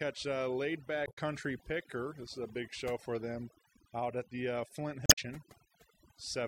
catch Laid Back Country Picker. This is a big show for them out at the uh, Flint location, 7